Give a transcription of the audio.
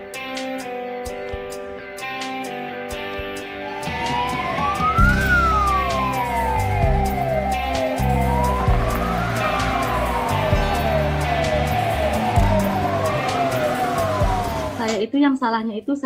saya itu yang salahnya itu